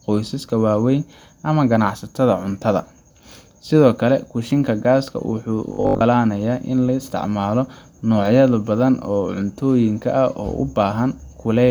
qoysaska waaweyn ama ganacsatada cuntada. Sidoo kale, kushiinka gaaska wuxuu u oggolaanayaa in la isticmaalo noocyado badan oo cuntooyin ah oo u baahan kuleyl